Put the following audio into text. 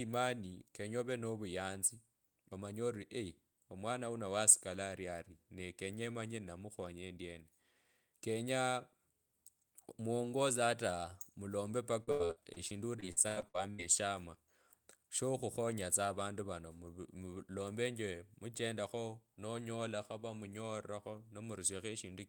yimani kenye ore no vuyanzi omanye ori omwana uno wasikala oriuri ne kenye emanye endi namukhonya endiana kenya mwongose hataa mulombe paka eshindu ori esacco ama eshama sho okhukhonya tsa avandu vuno muvuvi. Mlombunje ni muchendakho onyolakhova munyo rirekho nimurusiakho ashindu